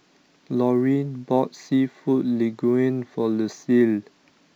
Laurene bought Seafood Linguine for Lucile